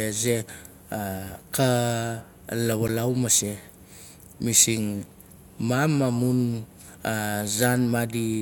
ze. ka lawalaau mase. Masing maam amun zaan maadi